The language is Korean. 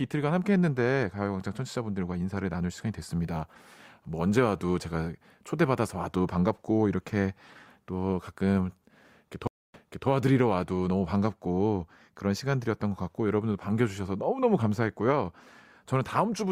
이틀간 함께 했는데 가요광장 청취자분들과 인사를 나눌 시간이 됐습니다. 뭐 언제 와도 제가 초대받아서 와도 반갑고 이렇게 또 가끔 이렇게 도와드리러 와도 너무 반갑고 그런 시간들이었던 것 같고 여러분들도 반겨주셔서 너무너무 감사했고요. 저는 다음 주부터